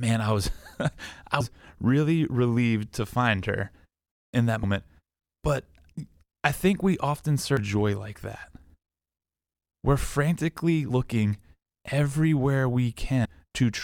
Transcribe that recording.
man, I was I was really relieved to find her in that moment. But I think we often search joy like that we're frantically looking everywhere we can to